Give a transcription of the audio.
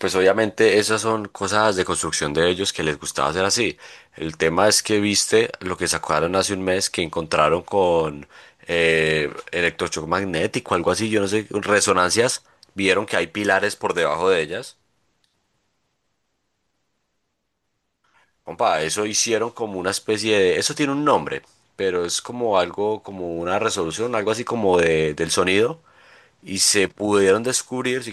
pues obviamente esas son cosas de construcción de ellos que les gustaba hacer así. El tema es que viste lo que sacaron hace un mes que encontraron con eh, electrochoc magnético, algo así, yo no sé, resonancias, vieron que hay pilares por debajo de ellas. Compa, eso hicieron como una especie de, eso tiene un nombre, pero es como algo, como una resolución, algo así como de, del sonido. Y se pudieron descubrir,